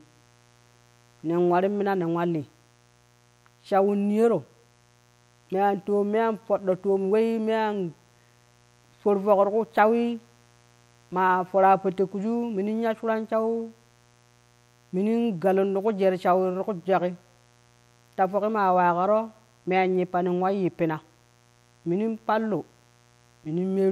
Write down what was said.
nen warin mina nen wa li shawin niyoro me an toom me an toddo toom wei me an for fok ti ku shawi maa foro do tekkuu minin ya shurun sau minin gallun ti km jer shawi tu kun jujaki ta foki maa waakaro me an yipani in wa yippina mini pallu minin meerin